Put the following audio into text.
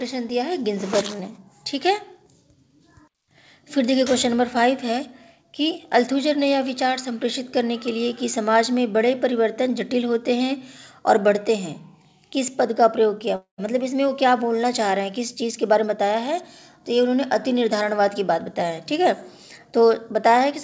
quotation दिया है गिंजबर्ग ने ठीक है फिर देखिए क्वेश्चन नंबर फाइव है कि अल्थुजर ने यह विचार संप्रेषित करने के लिए कि समाज में बड़े परिवर्तन जटिल होते हैं और बढ़ते हैं किस पद का प्रयोग किया मतलब इसमें वो क्या बोलना चाह रहे हैं किस चीज़ के बारे में बताया है तो ये उन्होंने अति निर्धारणवाद की बात बताया है ठीक है तो बताया है कि